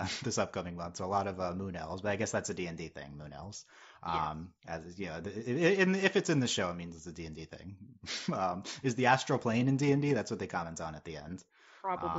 this upcoming month, so a lot of uh, moon elves. But I guess that's a D and D thing, moon elves. Um, yeah. as yeah, if it's in the show, it means it's a D and D thing. um, is the astral plane in D and D? That's what they comment on at the end. Probably.